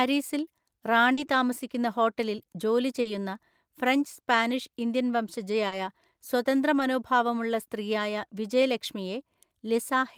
പാരീസിൽ, റാണി താമസിക്കുന്ന ഹോട്ടലിൽ ജോലി ചെയ്യുന്ന ഫ്രഞ്ച് സ്പാനിഷ് ഇന്ത്യൻ വംശജയായ സ്വതന്ത്ര മനോഭാവമുള്ള സ്ത്രീയായ വിജയലക്ഷ്മിയെ (ലിസ